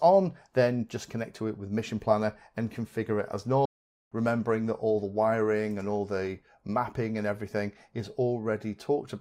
on, then just connect to it with Mission Planner and configure it as normal, remembering that all the wiring and all the mapping and everything is already talked